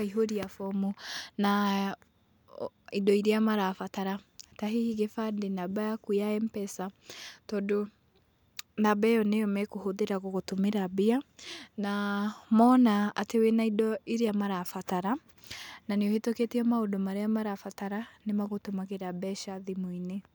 ũkaihũria bomu na indo iria marabatara ta hihi gĩbandĩ na namba yaku ya M-pes,a tondũ namba ĩyo nĩyo mekũhũthĩra gũgũtũmĩra mbia na mona atĩ wĩna indo iria marabatara na nĩ ũhetũkĩtie maũndũ marĩa marabatara nĩ magũtũmagĩra mbeca thimũ-inĩ.